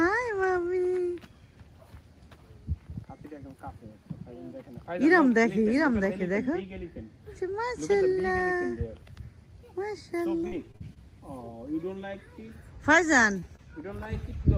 High মামি ইরাম দেখে ইরাম দেখে দেখো It's mashallah. Look Mashallah. So big. Oh, you don't like it? Faizan. You don't like it? Look,